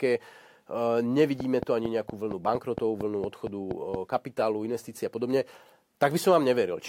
e, nevidíme tu ani nejakú vlnu bankrotov, vlnu odchodu e, kapitálu, investícií a podobne, tak by som vám neveril.